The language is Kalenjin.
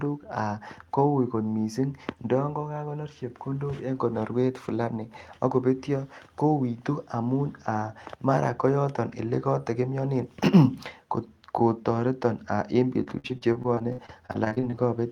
kou kot mising. Ndo yon kagakonor chepkondok en konorwet fulaniak kopetyo kouwitu amun aa mara koyoton elekategemeanen kotoreton en betusiek chebwone alakini kobetyo